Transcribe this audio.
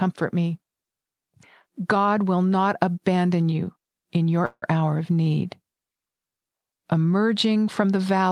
comfort me. God will not abandon you in your hour of need. Emerging from the